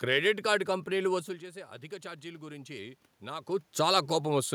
Credit card కంపెనీలు వసూలు చేసే అధిక ఛార్జీలు గురించి నాకు చాలా కోపమొస్తుంది.